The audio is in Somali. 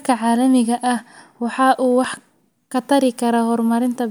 caalamiga ah waxa uu wax ka tari karaa horumarinta